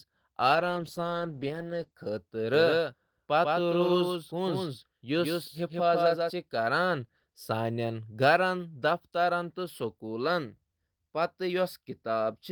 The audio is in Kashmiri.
بِہنہٕ خٲطرٕ استعمال یوان کرنہٕ۔ اکھ کلید یۄس سانین گھرن، دفترن تہٕ سکوٗلَن ہٕنٛز حفاظت چھِ کران۔. اکھ کِتاب